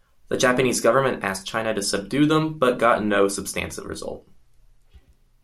The Japanese government asked China to subdue them but got no substantive result.